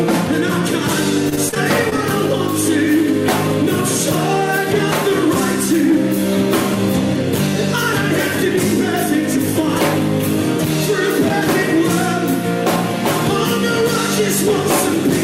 And I can't say what I want to